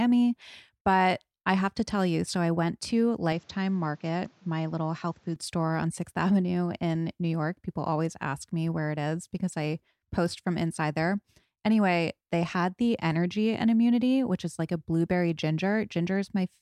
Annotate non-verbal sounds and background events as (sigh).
Miami, but I have to tell you, so I went to Lifethyme Market, my little health food store on 6th (laughs) Avenue in New York. People always ask me where it is because I post from inside there. Anyway, they had the energy and immunity, which is like a blueberry ginger. Ginger is my